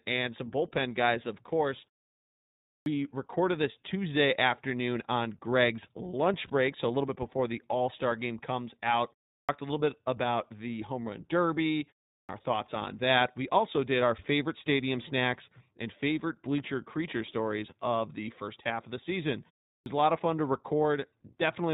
and some bullpen guys, of course. We recorded this Tuesday afternoon on Greg's lunch break, so a little bit before the All Star game comes out. Talked a little bit about the Home Run Derby and our thoughts on that. We also did our favorite stadium snacks and favorite bleacher creature stories of the first half of the season. It was a lot of fun to record. Definitely